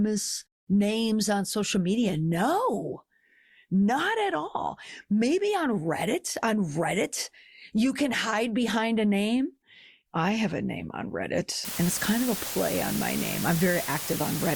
names on social media. No, not at all. Maybe on Reddit, on Reddit, you can hide behind a name. I have a name on Reddit and it's kind of a play on my name. I'm very active on Reddit.